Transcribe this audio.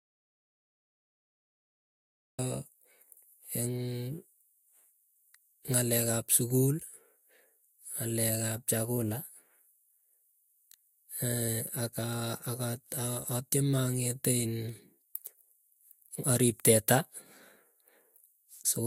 eng ng'alek ap sukul, ng'alek ap chakula, akatieme ang'ete iin akarip teta,